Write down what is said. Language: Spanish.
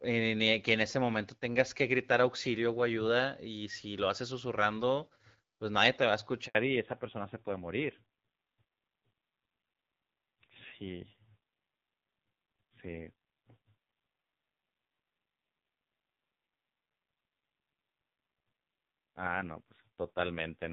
en- que en ese momento tengas que gritar auxilio o ayuda y si lo haces susurrando, pues nadie te va a escuchar y esa persona se puede morir. Sí, sí. Ah, no, pues totalmente,